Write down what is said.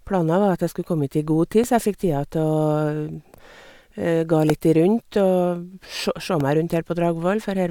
Planen var at jeg skulle komme hit i god tid, så jeg fikk tida til å gå litt i rundt og v sj sjå meg rundt her på Dragvoll, for her